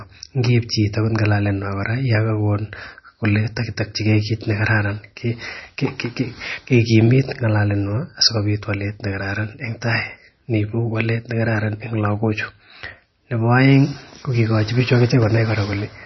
Mat kekas ng'alalet nyuan kora Yoon kole takitokikee kikimit ng'alalet nyuan en ortinuek nekararan en tai. Koibu walet nekararan en lakochu, nebo aeng ih kokigochi bichu agichek konai kole